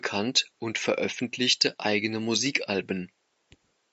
bekannt und veröffentlichte eigene Musikalben.